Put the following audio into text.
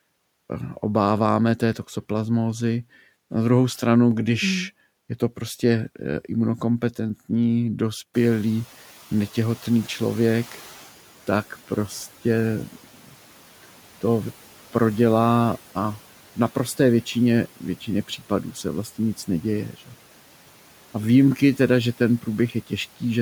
eh, obáváme té toxoplazmózy. Na druhou stranu, když hmm. je to prostě eh, imunokompetentní, dospělý, netěhotný člověk, tak prostě to prodělá a v naprosté většině, většině případů se vlastně nic neděje. Že? A výjimky teda, že ten průběh je těžký, že